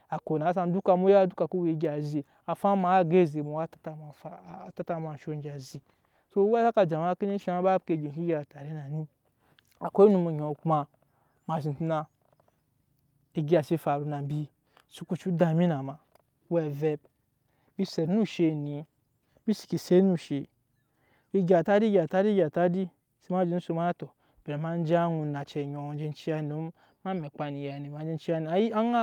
A konasa mu duka mu ya duka ku we egya eze afaŋ ma a go eze mu a tata mu ansho aze. akwai onum oŋɔ kuma egya se faru na mbi so cii dame na ma o we evɛp embi set no oshe enɛ embi seke set no oshe se lo son ma na tɔ bari ma je aŋa onacɛ oŋɔ ma je ciya ni don ma mekpa ne ya ni aŋaa